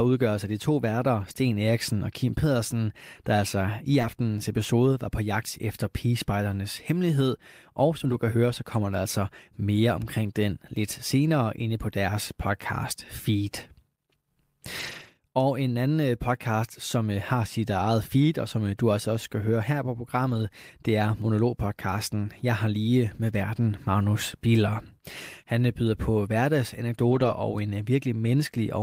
udgør sig de to værter, Sten Eriksen og Kim Pedersen, der altså i aftenens episode var på jagt efter pigespejdernes hemmelighed, og som du kan høre, så kommer der altså mere omkring den lidt senere inde på deres podcast feed. Og en anden øh, podcast, som øh, har sit eget feed, og som øh, du altså også skal høre her på programmet, det er monologpodcasten Jeg har lige med verden Magnus Biller. Han byder på hverdagsanekdoter og en virkelig menneskelig og